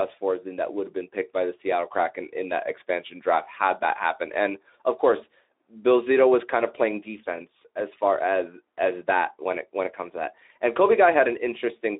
Forsling that would have been picked by the Seattle Kraken in, in that expansion draft had that happened. And of course, Bill Zito was kind of playing defense as far as as that when it when it comes to that. And Kobe Guy had an interesting